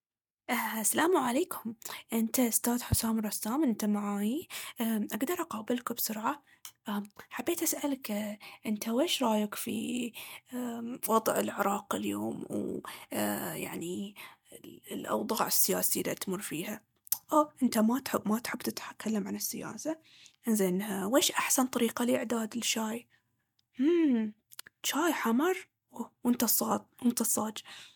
اهه السلام عليكم، انت أستاذ حسام رسام انت معايي؟ أمم أقدر أقابلك بسرعة؟ أم حبيت اسألك انت ويش رايك في أمم وضع العراق اليوم؟ و أ- يعني الأوضاع السياسية التي تمر فيها؟ أوه إنت ما تحب- ما تحب تتكلم عن السياسة؟ إنزين ويش أحسن طريقة لإعداد الشاي؟ مممممم، جاي حمر؟ وإنته الصاج وإنته الصاج.